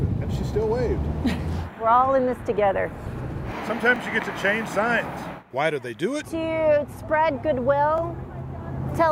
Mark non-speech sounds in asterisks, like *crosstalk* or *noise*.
it. And she still waved. *laughs* We're all in this together. Sometimes you get to change signs. Why do they do it? To spread goodwill, tell